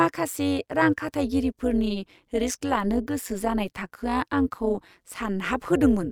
माखासे रां खाथायगिरिफोरनि रिस्क लानो गोसो जानाय थाखोआ आंखौ सानहाबहोदोंमोन।